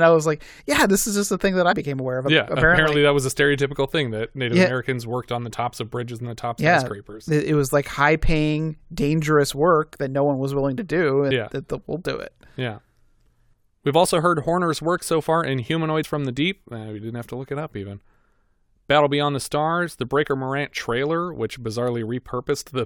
I was like, yeah, this is just the thing that I became aware of. Yeah. Apparently, apparently that was a stereotypical thing that Native yeah, Americans worked on the tops of bridges and the tops skyscrapers. Yeah, it was like high paying, dangerous work that no one was willing to do, and yeah. that, that we'll do it. Yeah. We've also heard Horner's work so far in Humanoids from the Deep. Uh, we didn't have to look it up even. Battle Beyond the Stars, the Breaker Morant trailer, which bizarrely repurposed the